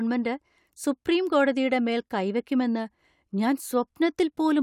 government supreme കോടതിയുടെ മേൽ കൈവെക്കുമെന്ന് ഞാൻ സ്വപ്നത്തിൽ പോലും